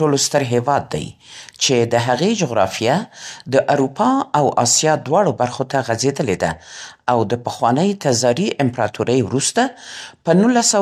ټولو ستر هېواد دی، چې د هغې جغرافیه د اروپا او آسیا دواړو برخو ته غځېدلې ده او د پخوانۍ تزاري امپراتورۍ وروسته، په نولس